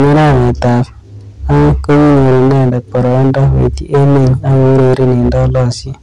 arawet ab aengkokinyor inendet boroindo koityi emenyi ak koureren eng talasiet.